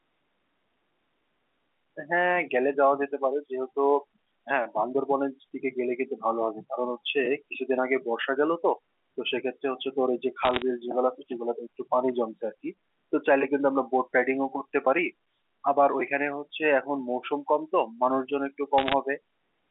হ্যাঁ গেলে যাওয়া যেতে পারে যেহেতু হ্যাঁ বান্দরবনের দিকে গেলে কিন্তু ভালো হবে কারণ হচ্ছে কিছুদিন আগে বর্ষা গেল তো তো সেক্ষেত্রে হচ্ছে তোর এই যে খাল বিল যেগুলো আছে সেগুলোতে একটু পানি জমছে আর কি তো চাইলে কিন্তু আমরা বোট রাইডিংও করতে পারি আবার ওইখানে হচ্ছে এখন মৌসুম কম তো মানুষজন একটু কম হবে